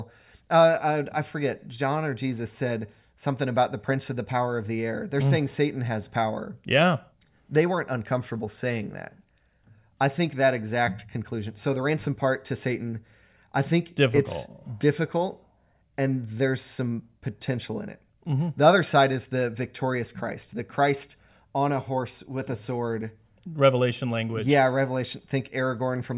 Uh, I, I forget John or Jesus said something about the prince of the power of the air. They're mm. saying Satan has power. Yeah. They weren't uncomfortable saying that. I think that exact conclusion. So the ransom part to Satan, I think difficult. it's difficult and there's some potential in it. Mm-hmm. The other side is the victorious Christ, the Christ on a horse with a sword. Revelation language. Yeah, Revelation. Think Aragorn from